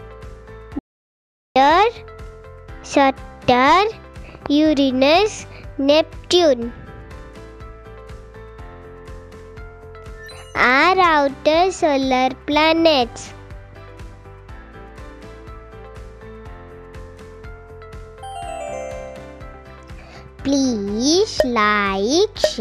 Jupiter, Saturn, Uranus, Neptune. are outer solar planets. Please like,